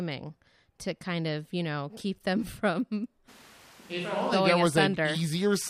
swimming to kind of you know keep them from. If from only there was asunder. an easier